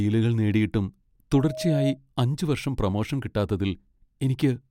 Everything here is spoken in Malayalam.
ഡീലുകൾ നേടിയിട്ടും തുടർച്ചയായി അഞ്ച് വർഷം പ്രമോഷൻ കിട്ടാത്തതിൽ എനിക്ക്